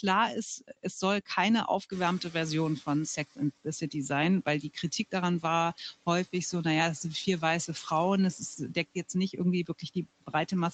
Klar ist, es soll keine aufgewärmte Version von Sex and the City sein, weil die Kritik daran war häufig so, naja, es sind vier weiße Frauen, es ist, deckt jetzt nicht irgendwie wirklich die breite Masse